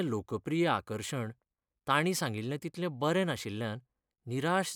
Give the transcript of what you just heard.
लोकप्रिय आकर्शण तांणी सांगिल्लें तितलें बरें नाशिल्ल्यान निराश